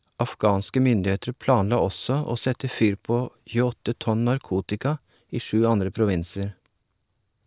Afghanske myndigheter planla også å sette fyr på 28 tonn narkotika i sju andre provinser.